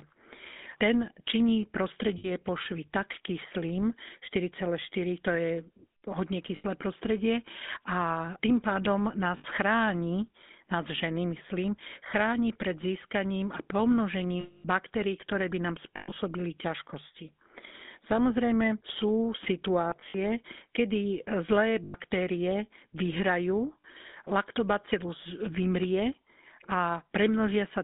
Ten činí prostredie pošvy tak kyslým, 4,4 to je hodne kyslé prostredie a tým pádom nás chráni, nás ženy myslím, chráni pred získaním a pomnožením baktérií, ktoré by nám spôsobili ťažkosti. Samozrejme sú situácie, kedy zlé baktérie vyhrajú, laktobacillus vymrie a premnožia sa